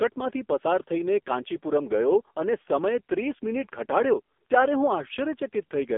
શોર્ટકટમાંથી પસાર થઈને કાંચીપુરમ ગયો અને સમય ત્રીસ મિનિટ ઘટાડ્યો ત્યારે હું આશ્ચર્યચકિત થઈ